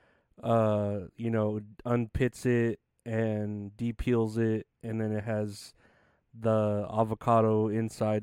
uh, you know, unpits it and depeels it, and then it has the avocado insides